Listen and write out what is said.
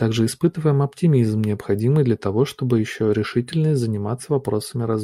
также испытываем оптимизм, необходимый для того, чтобы еще решительнее заниматься вопросами